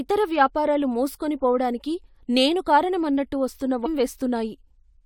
ఇతర వ్యాపారాలు మూస్కోని పోవడానికి నేను కారణం అన్నట్టు వస్తున్న వేస్తున్నాయి.